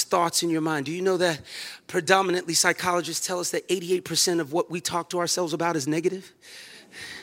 thoughts in your mind. Do you know that predominantly psychologists tell us that 88% of what we talk to ourselves about is negative?